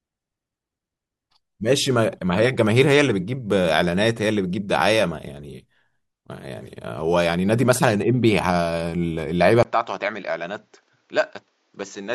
ماشي ما, ما هي الجماهير هي اللي بتجيب اعلانات هي اللي بتجيب دعايه ما يعني ما يعني هو يعني نادي مثلا انبي اللعيبه بتاعته هتعمل اعلانات لا بس النادي